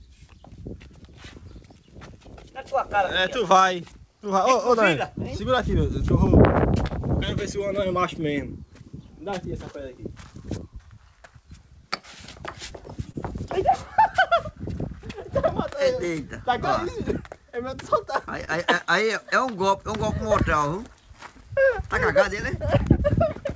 Na tua cara. É, tu vai. Tu vai. Ô, ô, Dani. Segura aqui, meu ver se o anão é macho mesmo. Me dá aqui essa pedra aqui. Eita! Tá Eita. Tá caindo, é meu tu soltar. Aí, aí, aí, é, é um golpe, é um golpe mortal, viu? Tá cagado ele, né?